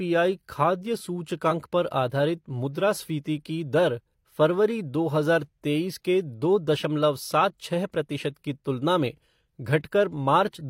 खाद्य सूचकांक पर आधारित मुद्रास्फीति की दर फ़रवरी, दो हजार तेईस के दो दशमलव सात छः प्रतिशत की तुलना में घट़कर मार्च,